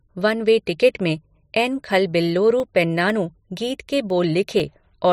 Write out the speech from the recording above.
one way ticket में "एन खलबिल्लोरु पेन्नानु" गीत के बोल लिखे